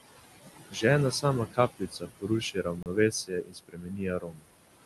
Že ena sama kapljica poruši ravnovesje in spremeni aromo.